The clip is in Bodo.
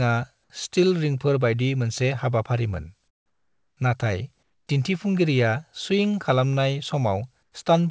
स्टिल रिंफोर बायदि मोनसे हाबाफारिमोन, नाथाय दिन्थिफुंगिरिया स्विंग खालामनाय समाव स्टान्टफोरनि